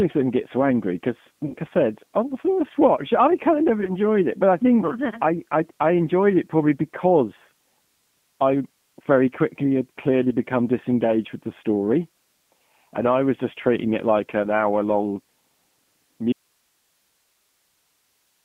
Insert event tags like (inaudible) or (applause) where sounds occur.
expecting to get so angry because, like I said, on the first watch, I kind of enjoyed it. But I think (laughs) I, I, I enjoyed it probably because I very quickly had clearly become disengaged with the story and I was just treating it like an hour long